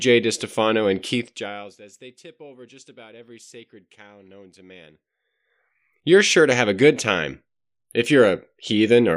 J. DiStefano and Keith Giles as they tip over just about every sacred cow known to man. You're sure to have a good time if you're a heathen